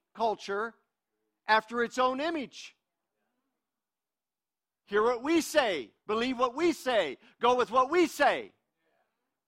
culture after its own image. Hear what we say, believe what we say, go with what we say.